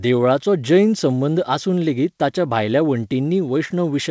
देवळाचो जैन संबंद आसून लेगीत ताच्या भायल्या वण्टींनी वैष्णव विशय